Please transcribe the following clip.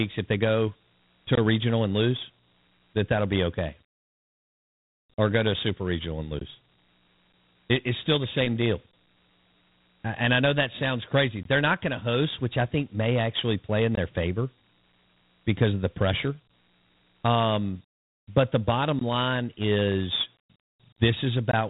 weeks if they go to a regional and lose that that'll be okay. Or go to a super regional and lose. It, it's still the same deal. And I know that sounds crazy. They're not going to host, which I think may actually play in their favor because of the pressure. Um, but the bottom line is this is about